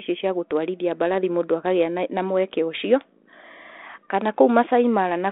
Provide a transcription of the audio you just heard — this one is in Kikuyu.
icio cia gũtwarithia mbarathi mũndũ akagĩa na mweke ũcio. Kana kũu Masaai Mara